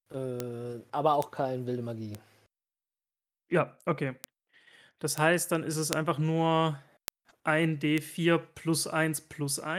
Äh, aber auch kein wilde Magie. Ja, okay. Das heißt, dann ist es einfach nur ein D4 plus 1 plus